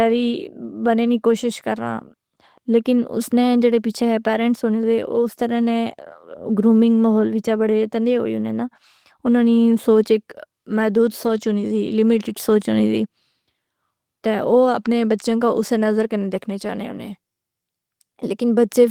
شہری بننے نیں کوشش کرنا۔ لیکن اس نے جڑے پیچھے پیرنٹس ہونے دے او اس طرح نے گرومنگ محول وچ بڑے تہ نیں ہوۓ ہونے نا۔ اناں نی سوچ ایک محدود سوچ ہونی دی، لیمیٹیڈ سوچ ہونی دی۔ تے او اپنے بچیاں کا اے نظر کنے دیکھنے چاہنے ہونے۔ لیکن بچے